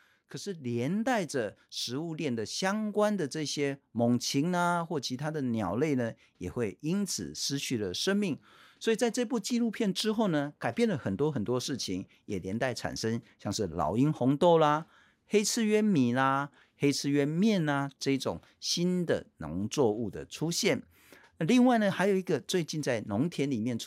可是连带着食物链的相关的这些猛禽啊，或其他的鸟类呢，也会因此失去了生命。所以在这部纪录片之后呢，改变了很多很多事情，也连带产生像是老鹰红豆啦。黑刺渊米啦，黑刺渊面啊，这种新的农作物的出现。另外呢，还有一个最近在农田里面出